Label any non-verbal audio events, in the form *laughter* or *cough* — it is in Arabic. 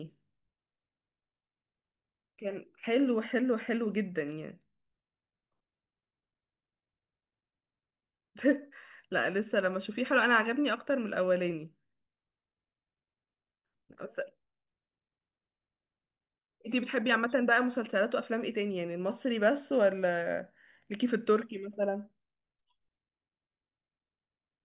كان حلو حلو حلو جدا يعني *laughs* لا لسه لما اشوفيه حلو انا عجبني اكتر من الاولاني بس انتي بتحبي عامة بقى مسلسلات وافلام ايه تاني يعني المصري بس ولا ليكي في التركي مثلا